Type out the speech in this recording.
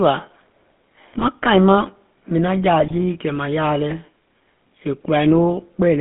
sùȧ mìŋ naŋ jȧȧ jii kɛ̀ màŋ yaà lɛ̀, è kùwȧìŋ noo kpɛ̀ɛ̀lɛ̀,